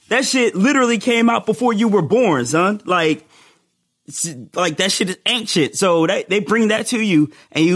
That shit literally came out before you were born, son. Like, like that shit is ancient. So they they bring that to you, and you